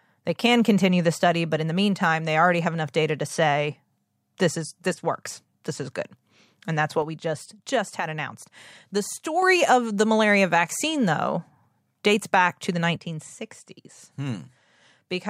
they can continue the study but in the meantime they already have enough data to say this is this works. This is good. And that's what we just just had announced. The story of the malaria vaccine though dates back to the 1960s. Hmm.